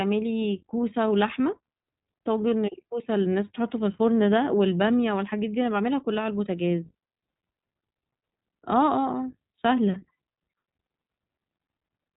تعملي كوسه ولحمه طاجن الكوسه اللي الناس بتحطه في الفرن ده والباميه والحاجات دي انا بعملها كلها على البوتاجاز اه اه اه سهله